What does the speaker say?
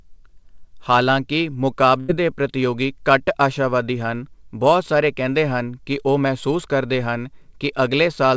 ਹਾਲਾਂਕਿ, ਮੁਕਾਬਲੇ ਦੇ ਪ੍ਰਤੀਯੋਗੀ ਘੱਟ ਆਸ਼ਾਵਾਦੀ ਹਨ, ਬਹੁਤ ਸਾਰੇ ਕਹਿੰਦੇ ਹਨ ਕਿ ਉਹ ਮਹਿਸੂਸ ਕਰਦੇ ਹਨ ਕਿ ਅਗਲੇ ਸਾਲ